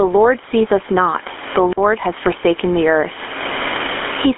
The Lord sees us not, the Lord has forsaken the earth. He